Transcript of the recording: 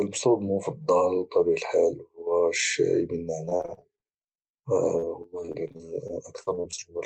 المفضل بطبيعة الحال هو الشاي بالنعناع هو يعني اكثر المشروبات